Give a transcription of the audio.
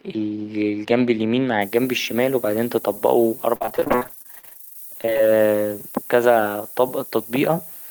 الجنب اليمين مع الجمب الشمال وبعدين تطبقه أربع تربع كذا تطبيقه